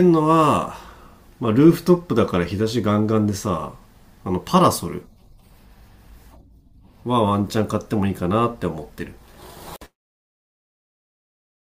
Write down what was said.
んのは、まあ、ルーフトップだから日差しガンガンでさあのパラソルはワンチャン買ってもいいかなって思ってる